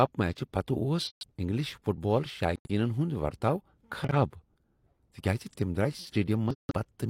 cup میچہٕ پتہٕ اوس انگلش فٹ بال شائقینن ہنٛد ورتاو خراب تکیاز تِم درایِہ سٹیڈیم منٛز بدتمیزی